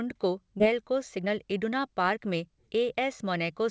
को अप्रैल को Signal Iduna Park में ए एस मोनैको